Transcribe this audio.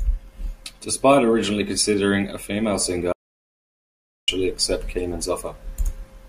Despite originally considering a female singer, eventually accept Keenan's offer.